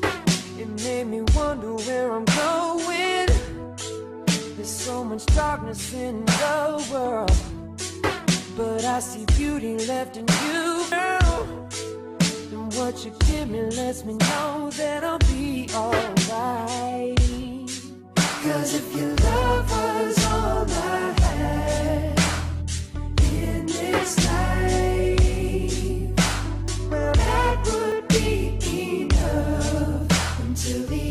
it made me wonder where I'm going. There's so much darkness in the world, but I see beauty left in you, girl. And what you give me lets me know that I'm.